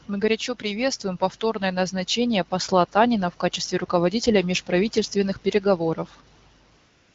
Мы горячо приветствуем повторное назначение посла Танина в качестве руководителя межправительственных переговоров.